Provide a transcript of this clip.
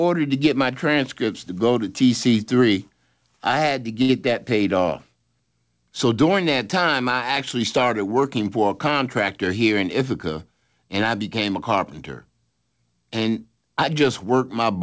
order to get my transcripts to go to TC3, I had to get that paid off. So during that time, I actually started working for a contractor here in Ithaca, and I became a carpenter. And I just worked my